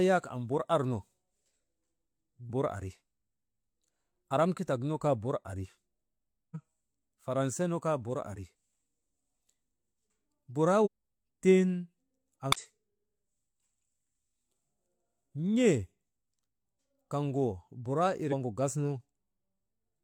yak am bu arnu, bur ari, aram katak nu bur ari faranse nu kaa bur ari. Buraa tiŋ aŋaa n̰e kaŋgu buraa irii waŋgu gasnu